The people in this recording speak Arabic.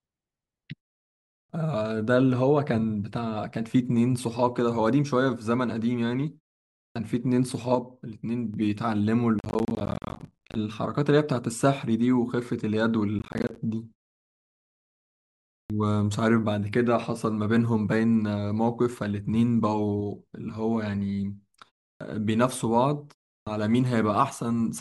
آه ده اللي هو كان بتاع كان فيه اتنين صحاب كده هو قديم شويه في زمن قديم يعني كان فيه اتنين صحاب الاتنين بيتعلموا اللي هو آه، الحركات اللي هي بتاعت السحر دي وخفة اليد والحاجات دي ومش عارف بعد كده حصل ما بينهم باين آه، موقف فالاتنين بقوا اللي هو يعني آه، بينافسوا بعض على مين هيبقى أحسن